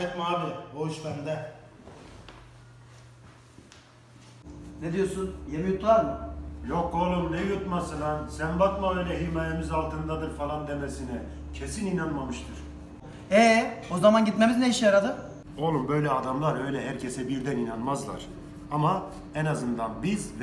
etme abi. O iş bende. Ne diyorsun? Yemi yutar mı? Yok oğlum ne yutması lan? Sen bakma öyle himayemiz altındadır falan demesine. Kesin inanmamıştır. Ee, o zaman gitmemiz ne işe yaradı? Oğlum böyle adamlar öyle herkese birden inanmazlar. Ama en azından biz